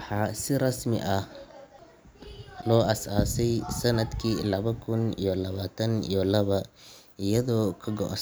Waxaa si rasmi ah loo aasaasay sanadkii laba kun iyo labaatan iyo laba (2022) iyadoo ka go’an